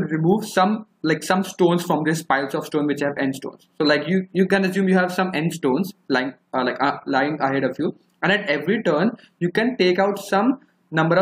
remove some like some stones from this piles of stone which have end stones. So like you you can assume you have some end stones lying uh, like uh, lying ahead of you, and at every turn you can take out some number